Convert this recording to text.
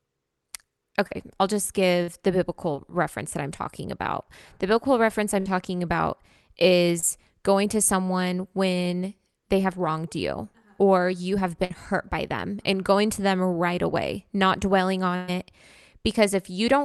okay, I'll just give the biblical reference that I'm talking about. The biblical reference I'm talking about is going to someone when they have wronged you uh-huh. or you have been hurt by them and going to them right away, not dwelling on it. Because if you don't